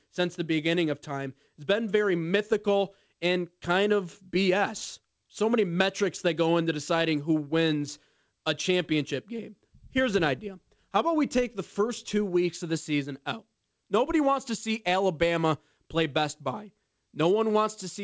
since the beginning of time, has been very mythical and kind of BS. So many metrics that go into deciding who wins a championship game. Here's an idea. How about we take the first two weeks of the season out? Nobody wants to see Alabama play Best Buy. No one wants to see